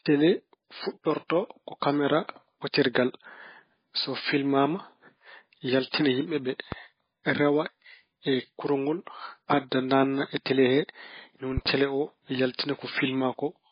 Tele fuɗɗorto ko kamera ( potirngal). So filmaama yaltina yimɓe ɓe, rewa e kuraŋol, adda naatna e tele he. No woni tele o yaltina ko filmaa ko.